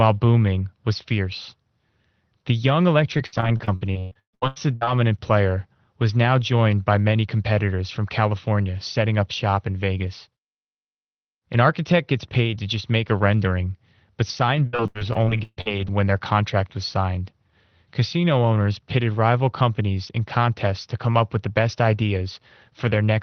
while booming, was fierce. The Young Electric Sign Company, once the dominant player, was now joined by many competitors from California setting up shop in Vegas. An architect gets paid to just make a rendering, but sign builders only get paid when their contract was signed. Casino owners pitted rival companies in contests to come up with the best ideas for their next